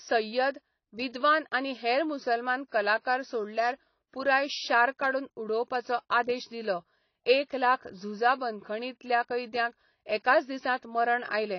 सय्यद, विद्वान आनी हेर मुसलमान कलाकार सोडल्यार पुराय शार काडून उडोवपाचो आदेश दिलो, एक लाख झुजा बंदखणींतल्या कैद्यांक एकाच दिसांत मरण आयलें.